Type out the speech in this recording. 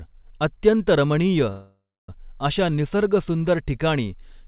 अत्यंत रमणीय अशा निसर्गसुंदर ठिकाणी